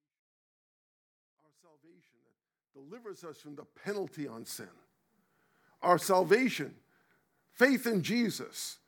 Our salvation that delivers us from the penalty on sin. Our salvation, faith in Jesus,